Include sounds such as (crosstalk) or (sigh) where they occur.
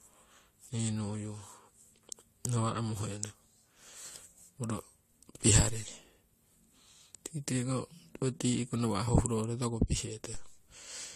nii nuyu nawa' muhenong muro piharei tiki teko tiwo tihkuu nawa' (noise) huhroro toku pihetong